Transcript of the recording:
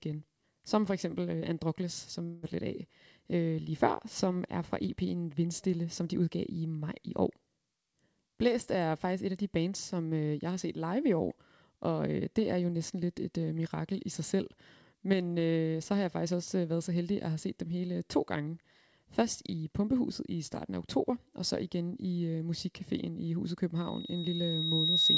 igen. Som for eksempel øh, Androkles, som lidt af øh, lige før, som er fra EP'en Vindstille, som de udgav i maj i år. Blæst er faktisk et af de bands, som øh, jeg har set live i år, og øh, det er jo næsten lidt et øh, mirakel i sig selv. Men øh, så har jeg faktisk også øh, været så heldig at have set dem hele to gange. Først i Pumpehuset i starten af oktober, og så igen i øh, Musikcaféen i Huset København en lille øh, måned senere.